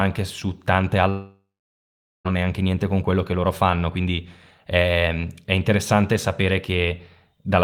anche su tante altre neanche niente con quello che loro fanno, quindi è, ehm, è interessante sapere che dall'altra